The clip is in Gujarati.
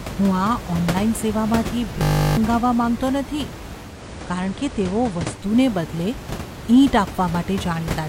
હું આ ઑનલાઇન સેવામાંથી ભેટ મંગાવવા માંગતો નથી કારણ કે તેઓ વસ્તુને બદલે ઈંટ આપવા માટે જાણીતા